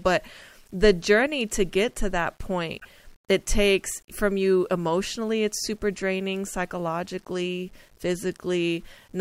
But the journey to get to that point it takes from you emotionally it's super draining psychologically physically